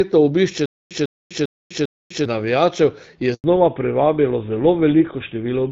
leto obišče navijačev, je znova privabilo zelo veliko število